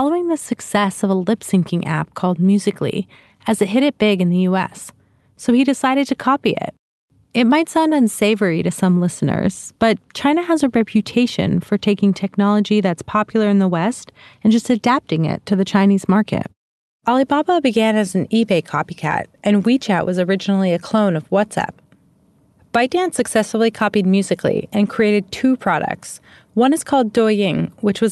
following the success of a lip syncing app called Musical.ly as it hit it big in the US, so he decided to copy it. It might sound unsavory to some listeners, but China has a reputation for taking technology that's popular in the West and just adapting it to the Chinese market. Alibaba began as an eBay copycat, and WeChat was originally a clone of WhatsApp. ByteDance successfully copied Musically and created two products. One is called Douyin, which was